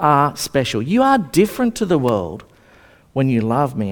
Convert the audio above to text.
are special. You are different to the world when you love me and